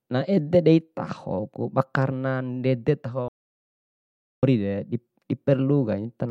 na ede dei tahoku bakarnan ndede taho morire, diperlu kaim